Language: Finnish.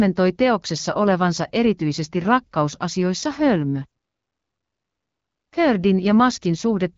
kommentoi teoksessa olevansa erityisesti rakkausasioissa hölmö. Hördin ja Maskin suhde